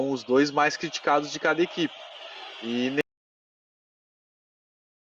os dois mais criticados de cada equipe. E nenhum